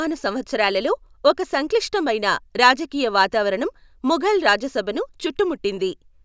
సంవత్సరాలలో ఒక సంక్లిష్టమైన రాజకీయ వాతావరణం ముఘల్ రాజసభను చుట్టుముట్టింది.